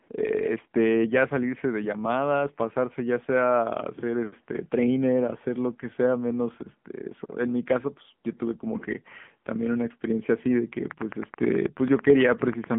eh, este, ya salirse de llamadas, pasarse ya sea a ser, este, trainer, a hacer lo que sea, menos, este, eso. En mi caso, pues yo tuve como que también una experiencia así de que pues este pues yo quería precisamente